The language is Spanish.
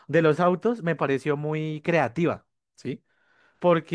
de los autos me pareció muy creativa, ¿sí? Porque,